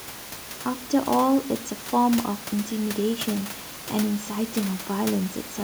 after all it's a form of intimidation and inciting of violence